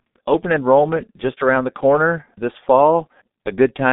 Open enrollment just around the corner this fall. A good time